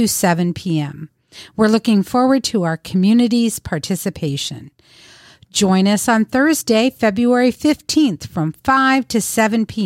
7 p.m. We're looking forward to our community's participation. Join us on Thursday, February 15th from 5 to 7